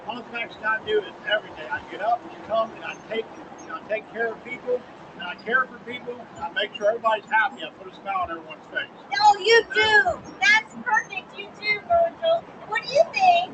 get up and come and I take and I take care of people and I care for people. I make sure everybody's happy. I put a smile on everyone's face. Oh, you do. That's perfect. You do, Virgil. What do you think